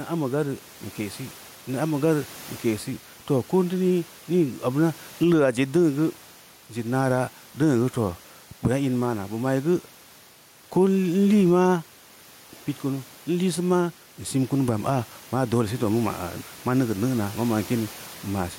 ambu ga reu n ka’si, ina ambu ga reu n ke’si, too ko n da nii, n leu ya zed deungneu geu zed naara deungneu geu too bura in ma’na, bu ma’u geu ko n liima n bid kunu n lii sin maa n sim kanu bembu aa maa dole seboh mu ma’a, ma neugeud neu’na, maa ma’ n kin, n ma’si,